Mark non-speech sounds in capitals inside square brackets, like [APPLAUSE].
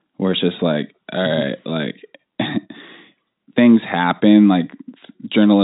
where it's just like, mm-hmm. all right, like [LAUGHS] things happen, like journalists